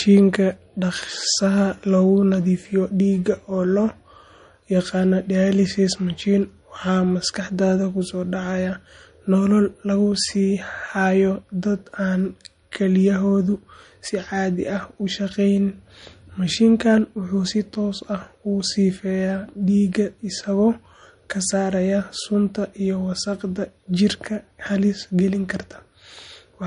mashiinka dhakhsaha loogu nadiifiyo dhiigga oo loo yaqaan dialysis machine, waxa maskaxdaada ku soo dhacaya nolol lagu sii hayo dad aan kelyahoodu si caadi ah u shaqeyn. Mashiinkan wuxuu si toos ah u sifeeyaa dhiigga isagoo ka saaraya sunta iyo wasakhda jidhka halis gelin karta.